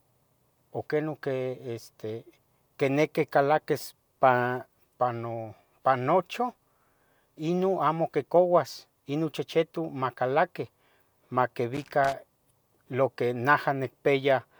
oqueh non que este quiniqui calaquis pan pano pan nochu, ino amo quicabas ino chechetu macalaqui, maquibica lo que naha nicpi